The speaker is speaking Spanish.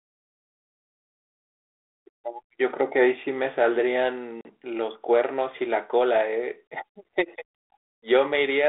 Yo creo que ahí sí me saldrían los cuernos y la cola, ¿eh? Yo me iría